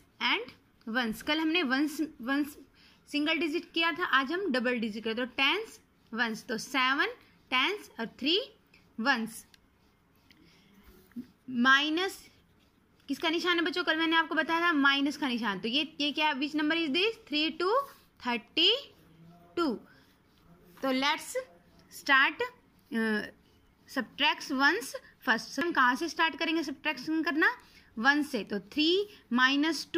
and once कल हमने once once single digit किया था आज हम डबल डिजिट करते तो टेंस वंस तो सेवन टेंस और थ्री वंस माइनस किसका निशान है बच्चों कल मैंने आपको बताया था माइनस का निशान तो ये ये क्या which number is this three two thirty two तो let's start subtracts ones first सबसे हम कहाँ से स्टार्ट करेंगे सब्ट्रैक्शन करना वन से तो थ्री माइनस